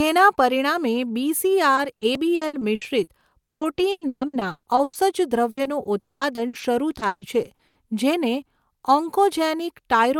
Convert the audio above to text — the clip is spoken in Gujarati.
જેના પરિણામે બીસીઆર એબીએલ મિશ્રિત પ્રોટિન નામના ઔસજદ્રવ્યનું ઉત્પાદન શરૂ થાય છે જેને ઓન્કોજેનિક